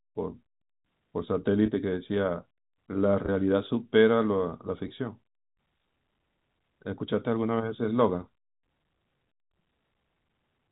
por, por satélite que decía, la realidad supera lo- la ficción. ¿Escuchaste alguna vez ese eslogan?